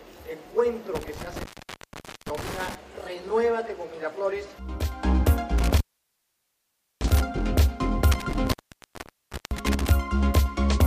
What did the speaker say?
encuentro Renuévate con Miraflores.